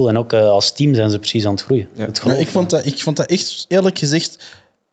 En ook eh, als team zijn ze precies aan het groeien. Ja. ik, vond dat, ik vond dat echt, eerlijk gezegd,